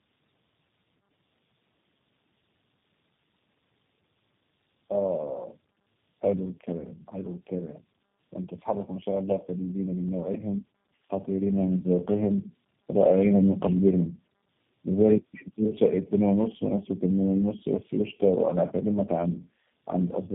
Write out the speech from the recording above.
اه حلو الكلام حلو الكلام أنت أصحابك ما شاء الله فريدين من نوعهم خطيرين من ذوقهم رائعين من قلبهم لذلك يدوك شقيتين ونص وناس يكملوا النص بس يشكر أنا أكلمك عن عن